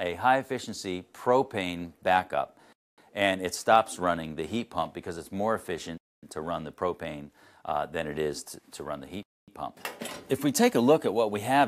a high efficiency propane backup and it stops running the heat pump because it's more efficient to run the propane uh, than it is to, to run the heat pump. If we take a look at what we have